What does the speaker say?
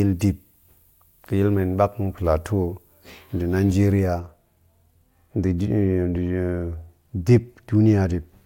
yil dip, ga̱ yil men ɓak nplato, nda̱ nigeria, nda̱ dip, duniya dip.